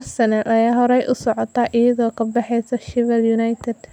Arsenal ayaa horay u socota iyadoo ka baxaysa Sheffield United.